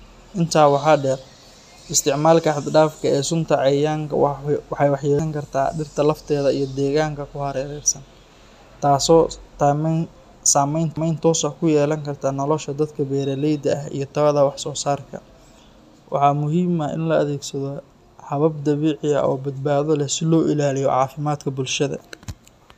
Intaa waxaa dheer, isticmaalka xad dhaafka ah ee sunta cayayaanka waxay waxyeello geysan kartaa dhirta lafteeda iyo deegaanka ku hareeraysan, taasoo saameyn toos ah ku yeelan karta nolosha dadka beeraleyda ah iyo tayada wax-soosaarka. Waxaa muhiim ah in la adeegsado habab dabiici ah oo badbaado leh si loo ilaaliyo caafimaadka bulshada.